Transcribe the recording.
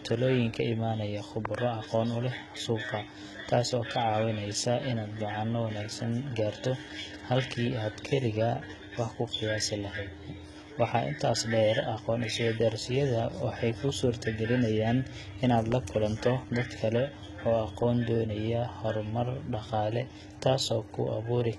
talooyin ka imanaya khuburo aqoon u leh suuqa, taas oo kaa caawinaysa inaad go’aanno wanaagsan gaarto, halkii aad keligaa wax ku qiyaasi lahayd. Waxaa intaas dheer, aqoon-is-weydaarsiyada waxay kuu suurtagelinayaan inaad la kulanto dad kale oo daneeya horumar dhaqaale, taasoo kuu abuuri